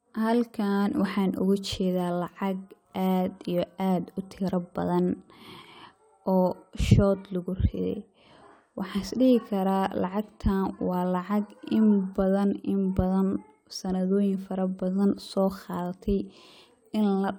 Halkan waxaa ugu jeeda lacag aad iyo aad utira badan, oo shood lagu riday, waxaan is dihi karaa lacagtan waa lacag in badan, sanadooyin fara badan soo qaadate, in